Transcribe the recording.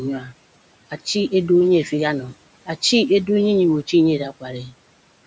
efi kanong a-chi edu nyi nyi mu o-chi nyi edakware